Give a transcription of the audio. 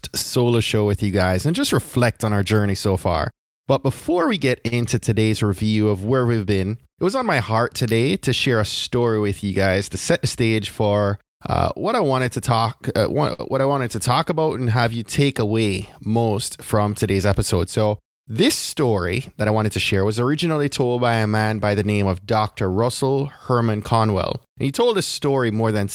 solo show with you guys and just reflect on our journey so far. But before we get into today's review of where we've been, it was on my heart today to share a story with you guys to set the stage for uh, what I wanted to talk, uh, what I wanted to talk about, and have you take away most from today's episode. So this story that I wanted to share was originally told by a man by the name of Dr. Russell Herman Conwell. And he told this story more than